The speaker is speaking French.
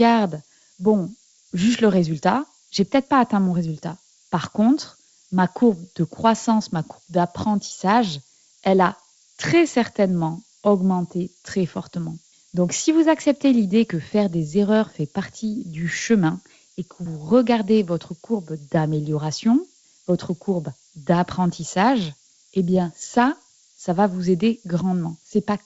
regarde, bon, juge le résultat, j'ai peut-être pas atteint mon résultat. Par contre, ma courbe de croissance, ma courbe d'apprentissage, elle a très certainement augmenté très fortement. Donc si vous acceptez l'idée que faire des erreurs fait partie du chemin et que vous regardez votre courbe d'amélioration, votre courbe d'apprentissage, eh bien ça, ça va vous aider grandement. C'est pas